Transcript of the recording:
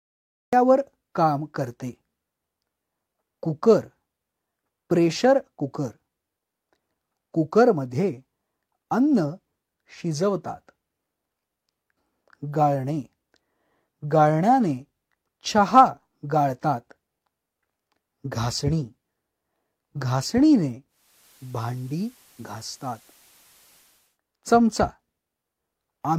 ओट्यावर काम करते cooker pressure cooker कुकरमध्ये अन्न शिजवतात गाळणे गाळण्याने चहा गाळतात घासणी घासणीने भांडी घासतात चमचा